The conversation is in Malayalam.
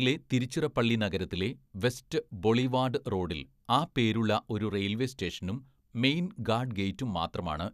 തിരുച്ചിറപ്പള്ളി നഗരത്തിലെ വെസ്റ്റ് ബൊളിവാഡ് റോഡിൽ ആ പേരുള്ള ഒരു റെയിൽവേ സ്റ്റേഷനും മെയിൻ ഗാഡ് ഗേറ്റും മാത്രമാണ്